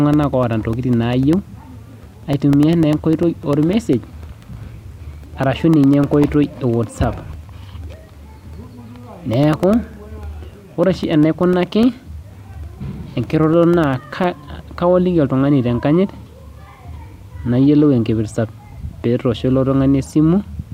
iltunganak oota ntokitin naayeu, aitukiya naa nkoitoi olmesej arashu ninye nkoitoi ewatsap, neaku ore oshi enaikunaki enkiroroto naa kawaliki oltungani te inkanyit, nayiolou enkipirta petoosho ilo tungani esimu,